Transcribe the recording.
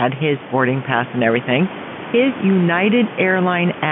had his boarding pass and everything. His United airline app